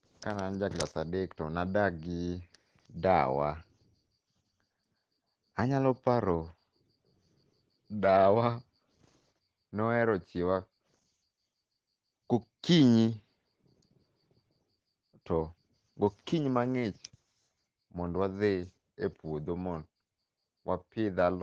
adek to nadakgi dawa. Anyaloparo dawa nohero chiewa gokinyi to gokinyi mang'ich to mondwadhi e puodho mond wapidh